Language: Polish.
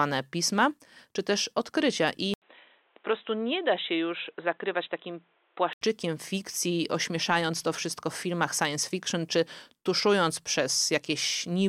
pisma czy też odkrycia, i po prostu nie da się już zakrywać takim płaszczykiem fikcji, ośmieszając to wszystko w filmach science fiction, czy tuszując przez jakieś